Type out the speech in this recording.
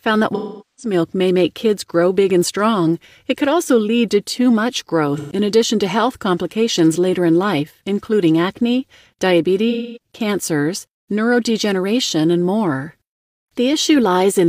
found that milk may make kids grow big and strong, it could also lead to too much growth in addition to health complications later in life, including acne, diabetes, cancers, neurodegeneration, and more. The issue lies in